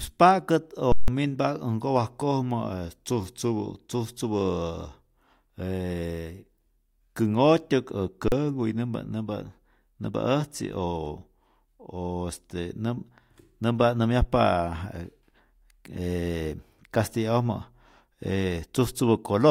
nki'pspa'kät o minpa'k äj nkopajkojmä e tzujtzupä tzujtzupäää j känhotyäk o känhkuy nämpä nämpa nämpa äjtzi, oo oo este nän nämyajpa e kasiya'ojmä je tzujtzupä kolor,